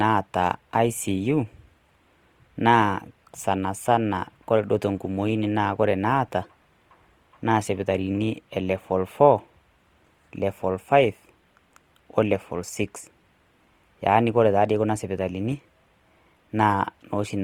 naata ICU, naa sanisana kore duo te enkumoi naa kore inaata, naa isipitalini e level four, level five,o level six. Yaani kore taa dei kuna sipitalini, naa nooshi